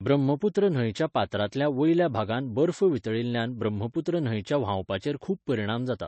ब्रह्मपुत्र न्हंयच्या पात्रांतल्या वयल्या भागांत बर्फ वितळिल्ल्यान ब्रह्मपुत्र न्हंयच्या व्हांवपाचेर खूब परिणाम जाता.